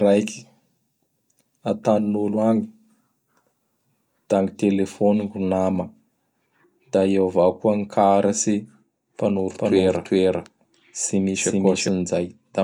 raiky atanin'olo agny da ny telefony gn ny nama. Da eo avao koa gny karatsy mpanoro toera. Tsy misy ankoatsin'izay. Da